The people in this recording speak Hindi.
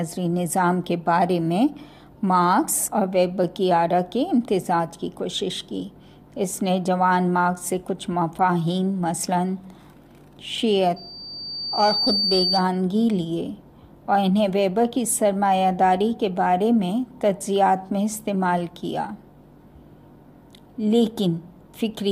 नजरी निज़ाम के बारे में मार्क्स और वेबर की आरा के इम्तजाज की कोशिश की इसने जवान मार्क्स से कुछ मफाहिम मसलन शीयत और ख़ुद बेगानगी लिए और इन्हें वेबर की सरमायादारी के बारे में तजियात में इस्तेमाल किया लेकिन फ़िक्री